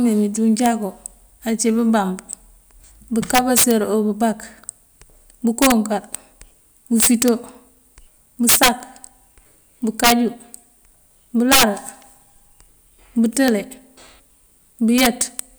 mimeemí ţí unjakú ací: bëbamb, bëkabaserá o bëbak, bëkoonkar, bëfito, bësak, bëkaju, bëlaará, bëţëli, bëyaţ,